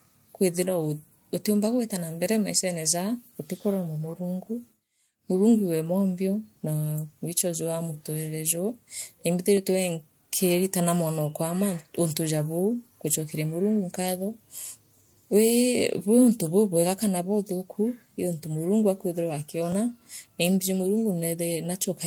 kwithirwa utiumbaa iigwita na mbere maishene jaa utiku romba Murungu Murungu iwe mwambio naa mwicho jwa muturire juu naimbithiritwe nkiiritana mwanokwa untu jaa buu mantu jau guchokeria Murungu nkatho wii bwii untu bubwega kana buuthuku ii untu Murungu akwithirwa akiuna naaimbiji Murungu neethai naachokagia